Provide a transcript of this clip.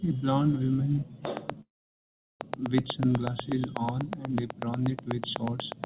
A blond woman with sunglasses on and a brunette with shorts on are walking